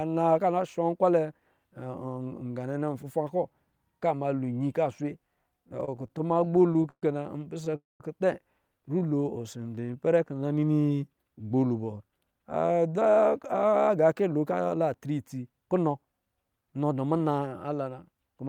ana kɔ̄ ana shɔ narvalɛ ɔ ngā ninɛ n tuva vō ka ma lo iyi kɔ a sw kutuma gbolu kɛ na ndɔ̄ pisɛ kit rulo osi adō ipɛrɛ kɔ̄ nna ninoo gbolu bɔ dza agakɛ kɔ̄ la dɔ̄ tri itsi, kunɔ nɔ dɔ muna la na kuma